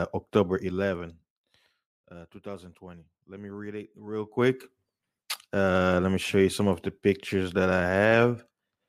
October 11, uh, 2020. Let me read it real quick. Uh, let me show you some of the pictures that I have.